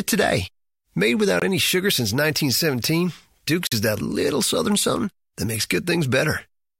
it today. Made without any sugar since 1917, Duke's is that little southern something that makes good things better.